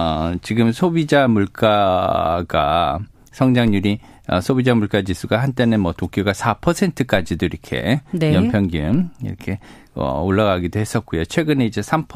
지금 소비자 물가가 성장률이 어, 소비자 물가 지수가 한때는 뭐 도쿄가 4%까지도 이렇게 네. 연평균 이렇게 어, 올라가기도 했었고요. 최근에 이제